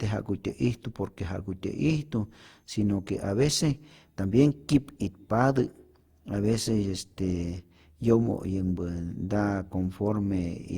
ja'kutyä ijtu por que ja'kutyä ijtu, si no que avece tambien kip kip'patä, aveces este yomo' yänhpä nta conforme